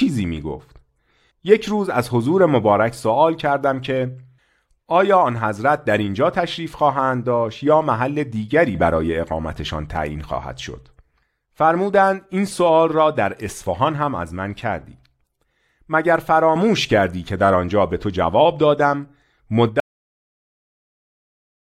چیزی میگفت یک روز از حضور مبارک سوال کردم که آیا آن حضرت در اینجا تشریف خواهند داشت یا محل دیگری برای اقامتشان تعیین خواهد شد فرمودند این سوال را در اصفهان هم از من کردی مگر فراموش کردی که در آنجا به تو جواب دادم مدت